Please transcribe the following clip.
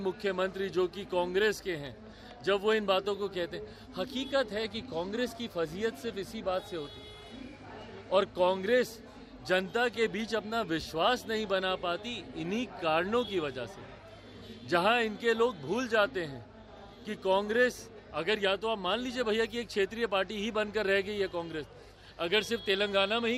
मुख्यमंत्री जो कि कांग्रेस के हैं जब वो इन बातों को कहते हैं हकीकत है कि कांग्रेस की फजीयत सिर्फ इसी बात से होती और कांग्रेस जनता के बीच अपना विश्वास नहीं बना पाती इन्हीं कारणों की वजह से जहां इनके लोग भूल जाते हैं कि कांग्रेस अगर या तो आप मान लीजिए भैया कि एक क्षेत्रीय पार्टी ही बनकर रह गई है कांग्रेस अगर सिर्फ तेलंगाना में ही